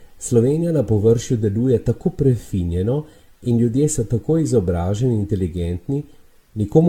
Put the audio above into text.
Slovenija na površju deluje tako prefinjeno in ljudje so tako izobraženi in inteligentni, nikomur